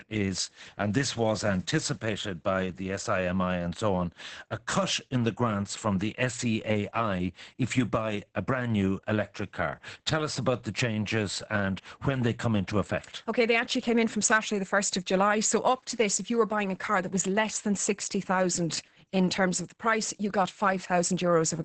is and this was anticipated by the SIMI and so on, a cut in the grants from the SEAI if you buy a brand new electric car. Tell us about the changes and when they come into effect. Okay, they actually came in from Saturday the 1st of July. So up to this if you were buying a car that was less than 60,000 in terms of the price. You got 5,000 euros of a